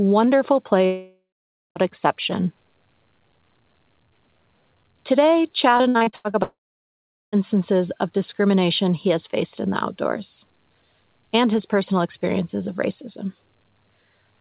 wonderful place exception. Today, Chad and I talk about instances of discrimination he has faced in the outdoors and his personal experiences of racism.